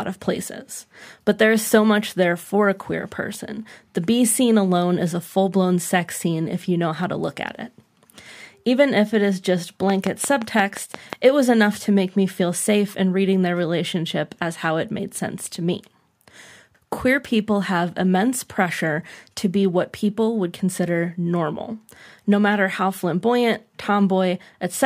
of places. But there is so much there for a queer person. The B scene alone is a full blown sex scene if you know how to look at it. Even if it is just blanket subtext, it was enough to make me feel safe in reading their relationship as how it made sense to me. Queer people have immense pressure to be what people would consider normal. No matter how flamboyant, tomboy,